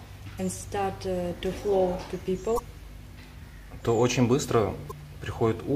э, то очень быстро приходит